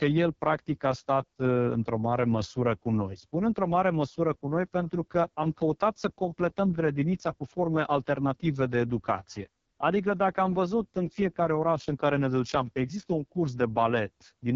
el practic a stat ă, într-o mare măsură cu noi. Spun într-o mare măsură cu noi pentru că am căutat să completăm grădinița cu forme alternative de educație. Adică dacă am văzut în fiecare oraș în care ne duceam că există un curs de balet din